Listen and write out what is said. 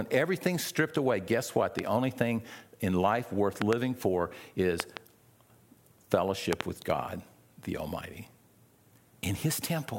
when everything's stripped away, guess what? The only thing in life worth living for is fellowship with God, the Almighty, in his temple